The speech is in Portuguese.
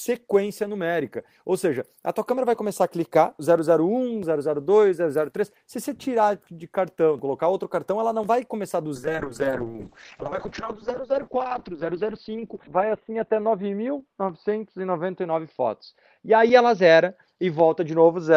sequência numérica. Ou seja, a tua câmera vai começar a clicar 001, 002, 003. Se você tirar de cartão, colocar outro cartão, ela não vai começar do 001. Ela vai continuar do 004, 005, vai assim até 9.999 fotos. E aí ela zera e volta de novo